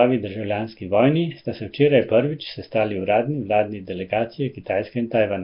krvavi državljanski vojni sta se včeraj prvič sestali uradni vladni delegaciji Kitajske in Tajvana.